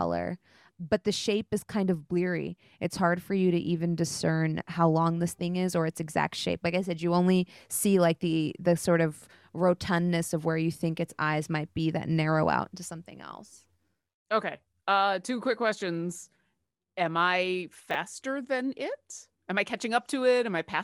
color but the shape is kind of bleary it's hard for you to even discern how long this thing is or its exact shape like i said you only see like the the sort of rotundness of where you think its eyes might be that narrow out into something else Okay. Uh, two quick questions. Am I faster than it? Am I catching up to it? Am I passing